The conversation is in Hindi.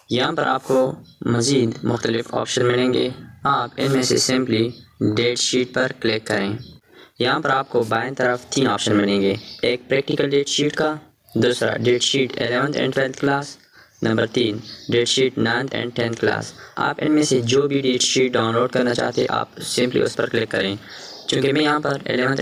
यहाँ पर आपको मज़ीद मुख्तलिफ ऑप्शन मिलेंगे आप इनमें से सिंपली डेट शीट पर क्लिक करें यहाँ पर आपको बाएं तरफ तीन ऑप्शन मिलेंगे एक प्रैक्टिकल डेट शीट का दूसरा date sheet eleventh and twelfth class number तीन date sheet ninth and tenth class आप इनमें से जो भी डेट शीट डाउनलोड करना चाहते हैं आप सिंपली उस पर क्लिक करें चूँकि मैं यहाँ पर एलेवंथ